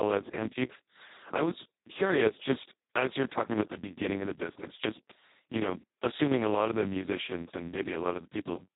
as antiques i was curious just as you're talking about the beginning of the business just you know assuming a lot of the musicians and maybe a lot of the people